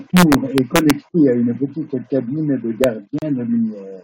tour est connectée à une petite cabine de gardiens de lumière.